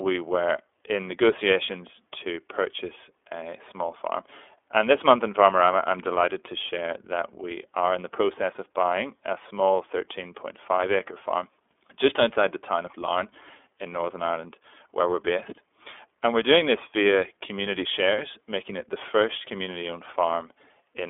we were in negotiations to purchase a small farm. And this month in Farmerama, I'm delighted to share that we are in the process of buying a small 13.5 acre farm just outside the town of Larne in Northern Ireland, where we're based. And we're doing this via community shares, making it the first community owned farm in